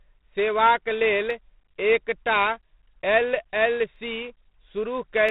सेवाक लेल एक टा एल.एल.सी. सुरुह